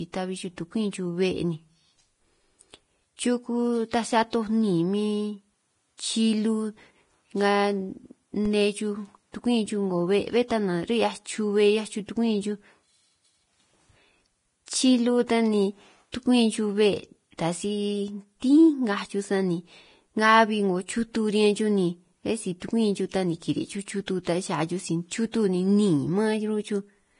tabi chuj tukwin chuj be' ni, chuku taj si atoj níin min chilu nga nne chuj tukwin chuj 'ngo be' bé ta nanj ri'hiaj chube 'hiaj chuj tukwin chuj, chilu ta ni tukwin chuj be' ta si tín ngaj chuj sani kabi 'ngo chutu riñan chuj ni bé si tukumin chuj ta ni kiri' chuj chutu ta cha chuj si chutu ni níin mán chuj ru' 'hiaj chuj,